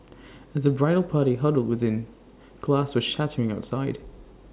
as the bridal party huddled within glass was shattering outside